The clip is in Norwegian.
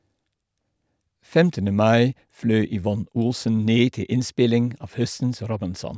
15. mai fløy Yvonne Olsen ned til innspilling av høstens "Robinson".